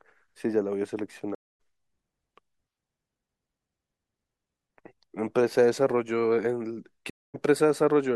Sí, ya lo había seleccionado. Empresa desarrolló el, ¿qué empresa desarrolló